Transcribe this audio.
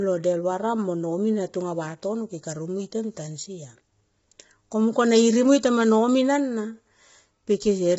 lo del vanam mo min nga vatono keka remui tem tan siam. Ko i mung kone i remui tema nomin ana pe ke se